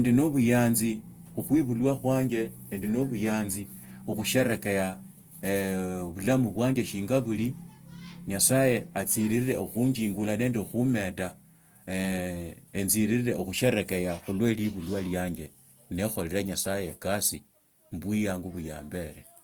nobuyanzi khuibulwa kwanje endi nobuyanzi okhushirekea obulamu bwanje shinga buli nyasaye atsirire khontsikura nende khusmeta enziriree okhusherekea khulwa ilibulwa lianje nakhorera nyasaye ekasi mubusiyangu bwa bere.